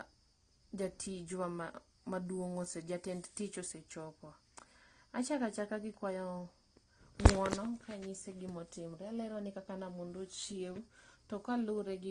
jatijwa ma maduong', ose jatend tich osechopo. Achaka chaka gi kwayo ng'uono kanyise gimotimre, alerone kaka namondo chiewo. To kaluwre gi